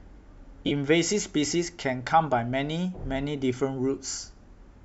invasive species can come by many many different routes